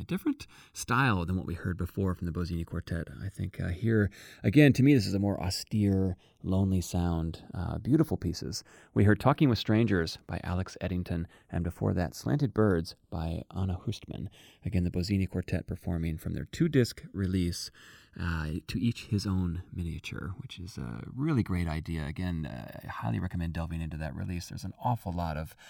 different style than what we heard before from the Bozzini Quartet. I think uh, here, again, to me, this is a more austere, lonely sound. Uh, beautiful pieces. We heard Talking with Strangers by Alex Eddington, and before that, Slanted Birds by Anna Höstman. Again, the Bozzini Quartet performing from their two disc release uh, to each his own miniature, which is a really great idea. Again, uh, I highly recommend delving into that release. There's an awful lot of